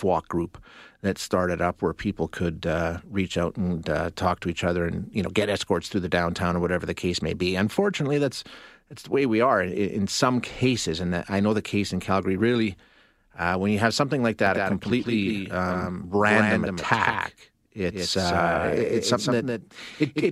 Walk group that started up where people could uh, reach out and uh, talk to each other and you know get escorts through the downtown or whatever the case case may be. Unfortunately, that's that's the way we are in, in some cases. And I know the case in Calgary really, uh, when you have something like that, a completely um, random attack, it's uh, it's something that it, it,